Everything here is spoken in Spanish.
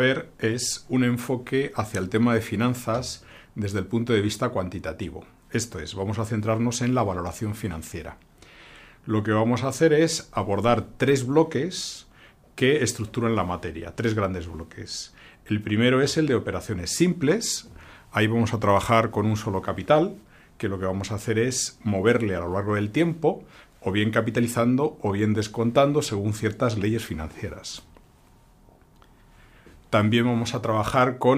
ver es un enfoque hacia el tema de finanzas desde el punto de vista cuantitativo. Esto es, vamos a centrarnos en la valoración financiera. Lo que vamos a hacer es abordar tres bloques que estructuran la materia, tres grandes bloques. El primero es el de operaciones simples, Ahí vamos a trabajar con un solo capital, que lo que vamos a hacer es moverle a lo largo del tiempo, o bien capitalizando o bien descontando según ciertas leyes financieras. También vamos a trabajar con